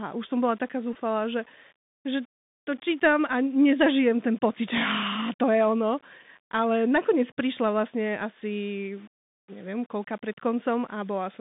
a už som bola taká zúfala, že, že to čítam a nezažijem ten pocit, že á, to je ono. Ale nakoniec prišla vlastne asi neviem, koľka pred koncom a bola som